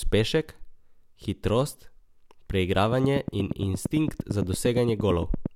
Pospešek, hitrost, preigravanje in instinkt za doseganje golov.